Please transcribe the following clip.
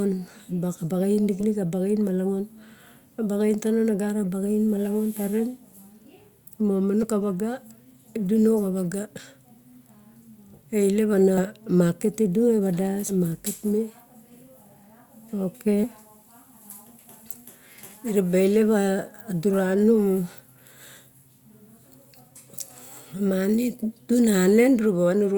a baxain lixilik a baxain malangong a baxain tano ne gara baxain malangong ta ren. Momonong ka vaga, ido nao xa vaga eilep ana market tidu, eva das market me ok eraba ilep a dura nu mani tu nane dura ba van uro